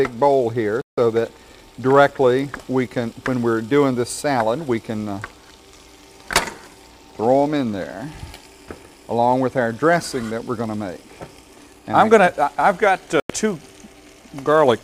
bowl here so that directly, we can, when we're doing this salad, we can uh, throw them in there along with our dressing that we're going to make. And I'm going to, I've got uh, two garlic